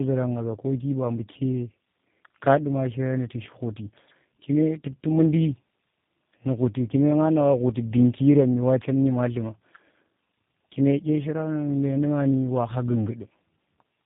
koki bamu ke ka ɗuma shirani kushi khuti kume takti mundi bu khuti kume nga nawa khuti dunkirem wa shem nyemalti kume dye shir leedengni wakha gunguɗun